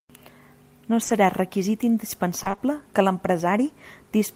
No serà requisit indispensable que l'empresari